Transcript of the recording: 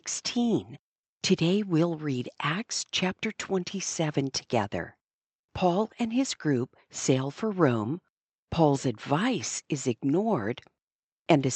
116. Today we'll read Acts chapter 27 together. Paul and his group sail for Rome. Paul's advice is ignored, and a